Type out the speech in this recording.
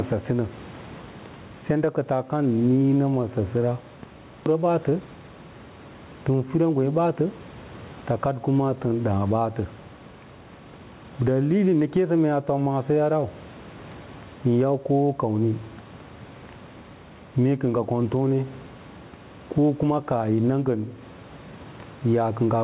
a sase nɚ senda kɚtɚ kan a saseya kura baatɚtɚn fira ngerêê baatɚ tɚ kad kuma tɚn fira ngerêê baatɚ tɚ kaɗ kuma tɚn ɗàà ɓaata irin nɚ kêêsɚ mee a tom masoya rau yin yau ko kamni mee kɚ ngɚ kon tone ko kum. Kaah yi na ngɚn yaa kɚ ngaa